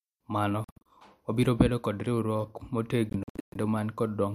mano , wabiro bedo kod riwruok motegno kendo man kod